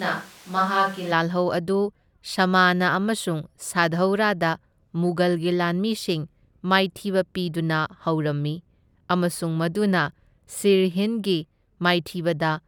ꯃꯍꯥꯛꯀꯤ ꯂꯥꯜꯍꯧ ꯑꯗꯨ ꯁꯃꯥꯅ ꯑꯃꯁꯨꯡ ꯁꯥꯙꯧꯔꯥꯗ ꯃꯨꯘꯜꯒꯤ ꯂꯥꯟꯃꯤꯁꯤꯡ ꯃꯥꯏꯊꯤꯕ ꯄꯤꯗꯨꯅ ꯍꯧꯔꯝꯃꯤ ꯑꯃꯁꯨꯡ ꯃꯗꯨꯅ ꯁꯤꯔꯍꯤꯟꯗꯒꯤ ꯃꯥꯏꯊꯤꯕꯗ